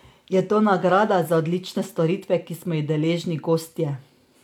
Je to nagrada za odlične storitve, ki smo jih deležni gostje?